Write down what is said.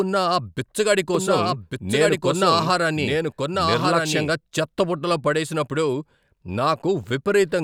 ఉన్న ఆ బిచ్చగాడి కోసం నేను కొన్న ఆహారాన్ని నిర్లక్ష్యంగా చెత్తబుట్టలో పడేసినప్పుడు నాకు విపరీతంగా